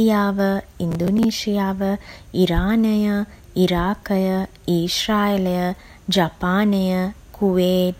ඉන්දියාව ඉන්දුනීෂියාව ඉරානය ඉරාකය ඊශ්‍රායලය ජපානය කුවේට්